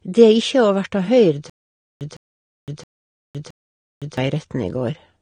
Det ikkje å verta høyrd i retten i går.